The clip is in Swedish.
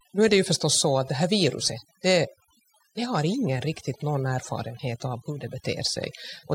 nu är det ju förstås så att det här viruset det det har ingen riktigt någon erfarenhet av hur det beter sig. Och